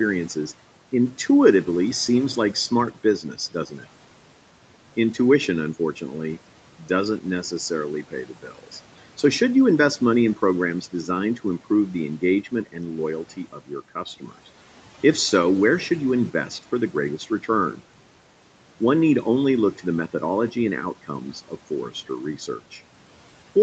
experiences intuitively seems like smart business, doesn't it? Intuition, unfortunately, doesn't necessarily pay the bills. So, should you invest money in programs designed to improve the engagement and loyalty of your customers? If so, where should you invest for the greatest return? One need only look to the methodology and outcomes of Forrester research.